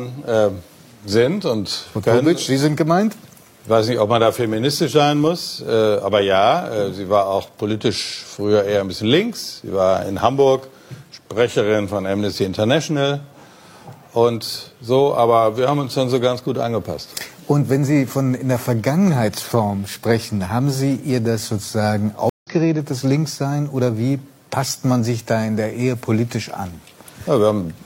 äh, sind. Und Popovic, Sie sind gemeint? Ich weiß nicht, ob man da feministisch sein muss, äh, aber ja, äh, sie war auch politisch früher eher ein bisschen links. Sie war in Hamburg Sprecherin von Amnesty International und so, aber wir haben uns dann so ganz gut angepasst. Und wenn Sie von in der Vergangenheitsform sprechen, haben Sie ihr das sozusagen ausgeredetes Linkssein oder wie passt man sich da in der Ehe politisch an? Ja, wir haben